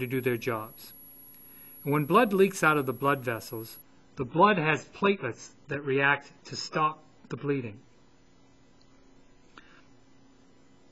to do their jobs. And when blood leaks out of the blood vessels, the blood has platelets that react to stop the bleeding.